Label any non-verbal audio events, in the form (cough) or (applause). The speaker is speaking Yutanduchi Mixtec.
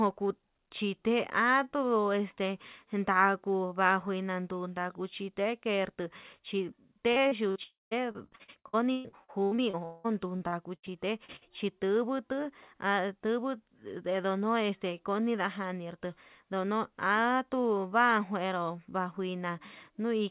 ndojokuu chite aju katuu este ndakuu, bajuinandu takuu xhite kertu chi terxu xhite komi jumi uun n (hesitation) ku kuchite chikubutu andubu de ndono este noni ndajarnitu ndono atuu va'a, njuero vai'a njuina